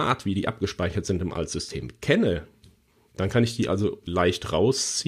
wie die abgespeichert sind im Altsystem, kenne, dann kann ich die also leicht rausziehen